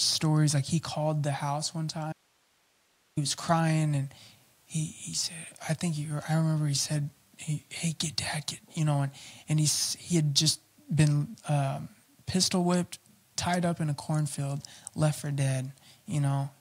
stories like he called the house one time was crying and he he said I think he I remember he said hey, hey get dad get you know and and he's he had just been um, pistol whipped, tied up in a cornfield, left for dead, you know?